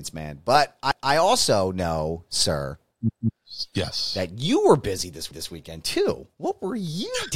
man. But I also know, sir, yes, that you were busy this weekend too. What were you